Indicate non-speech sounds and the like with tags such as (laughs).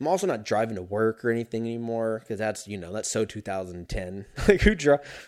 I'm also not driving to work or anything anymore because that's you know that's so 2010. (laughs) like who dri-